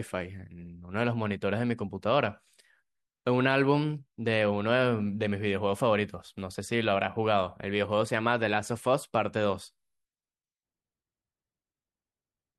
en uno de los monitores de mi computadora, un álbum de uno de, de mis videojuegos favoritos. No sé si lo habrás jugado. El videojuego se llama The Last of Us Parte dos